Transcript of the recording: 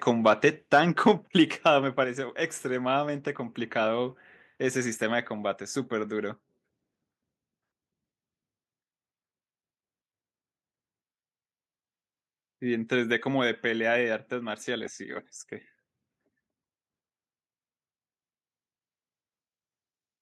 combate tan complicado. Me pareció extremadamente complicado ese sistema de combate, súper duro. Y en 3D como de pelea de artes marciales, sí, bueno, es que...